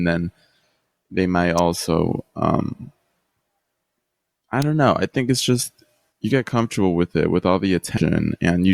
then they might also, um, I don't know. I think it's just you get comfortable with it with all the attention and you